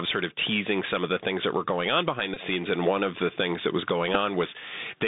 sort of teasing some of the things that were going on behind scenes. And one of the things that was going on was they